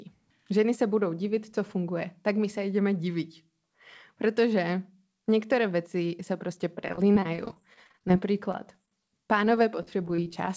Ženy se budou divit, co funguje. Tak my se jdeme divit. Protože některé věci se prostě prelinají. Například, pánové potřebují čas.